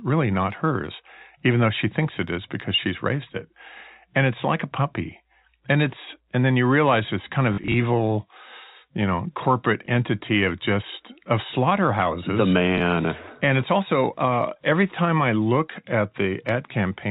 really not hers, even though she thinks it is because she's raised it. And it's like a puppy. And it's, and then you realize this kind of evil, you know, corporate entity of just, of slaughterhouses. The man. And it's also, uh, every time I look at the ad campaign